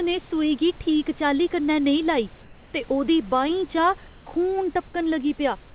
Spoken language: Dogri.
ने सूई गी ठीक चाल्ली कन्नै नेईं लाई ते ओह्दी बाहीं चा खून टपकन लगी पेआ